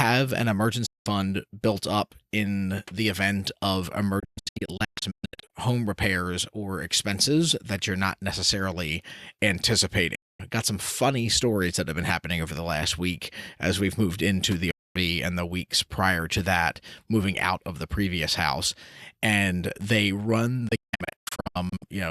have an emergency fund built up in the event of emergency last minute home repairs or expenses that you're not necessarily anticipating. Got some funny stories that have been happening over the last week as we've moved into the RV and the weeks prior to that, moving out of the previous house. And they run the gamut from, you know,